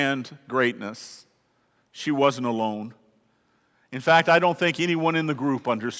greatness, she wasn't alone. In fact, I don't think anyone in the group understood.